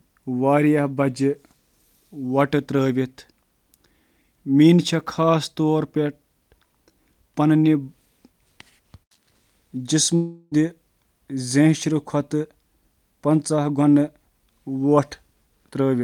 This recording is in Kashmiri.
یتھ منٛز شٲمِل چھِ: